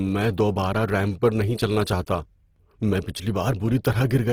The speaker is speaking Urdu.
میں دوبارہ ریمپ پر چلنا نہیں چاہتا۔ میں پچھلی بار بری طرح گر